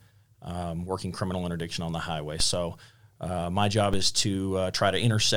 um, working criminal interdiction on the highway. So uh, my job is to uh, try to intercept